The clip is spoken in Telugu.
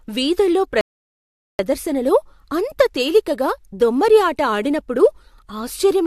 వీధుల్లో ప్రదర్శనలో అంత తేలికగా దొమ్మరి ఆట ఆడినప్పుడు